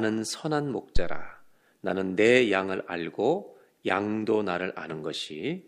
나는 선한 목자라 나는 내 양을 알고 양도 나를 아는 것이